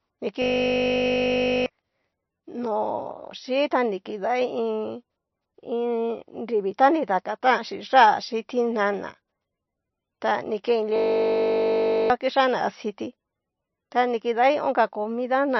ni no chuii, ta ni kidai iin, iin nrivi ta ni dakatán chín ya'a chin tinana, ta kei lia va kixanna aciti, ta ni kidai inka comida ná,